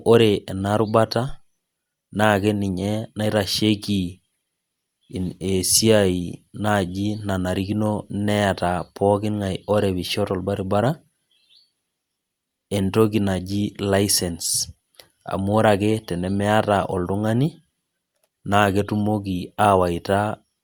ore ena rubata, na keninye naitasheki esiai naji nenarikino neeta pooking'ae orewisho torbaribara, entoki naji licence. Amu ore ake tenimiata oltung'ani, na ketumoki awaita